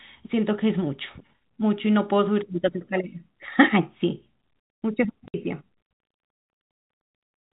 siento que es mucho, mucho y no puedo subir tantas escaleras. Sí, mucho ejercicio.